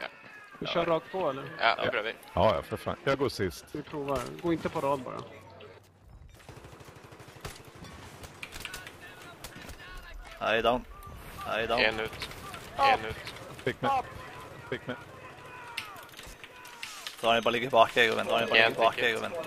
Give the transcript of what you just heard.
Vi kör rakt på eller? Ja, då börjar vi. Ja, ja, för fan. Jag går sist. Vi provar. Gå inte på rad bara. Jag är down. En ut. Upp! Fick mig. Så han bara ligger bak och väntar. En ticket.